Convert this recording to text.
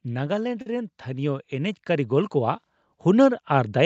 ᱱᱟᱜᱟᱞᱮᱱᱰ ᱨᱮᱱ ᱛᱷᱟᱹᱱᱤᱭᱚ ᱮᱱᱮᱡ ᱠᱟᱹᱨᱤᱜᱚᱞ ᱠᱚᱣᱟᱜ ᱦᱩᱱᱟᱹᱨ ᱟᱨ